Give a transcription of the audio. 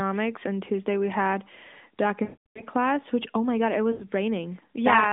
economics and Tuesday we had documentary class, which oh my God, it was raining. Yeah.